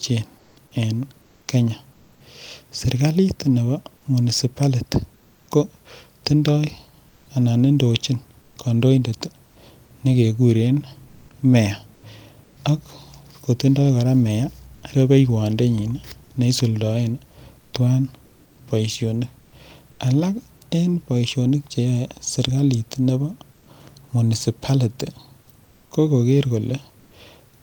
en kenya, serkaliit nebo municipality kotindoo anan indochin kondoindet negegureen mea, ak kotindo koraa mea rubeiywoot ndenchiin iih neisuldoen twaan boishonik, alaak en boisnik cheyoe serkaliit nebo municipality, ko kogeer kole